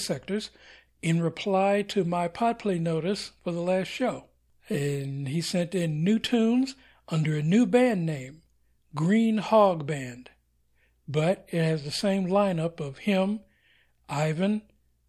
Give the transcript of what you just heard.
Vivisectors in reply to my podplay notice for the last show. And he sent in new tunes under a new band name, Green Hog Band. But it has the same lineup of him, Ivan,